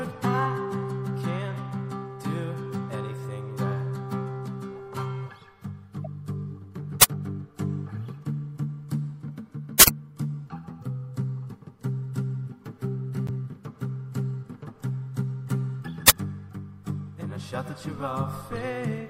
I shot that you're all fakes.